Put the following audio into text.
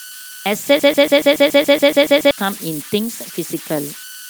assets come in things physical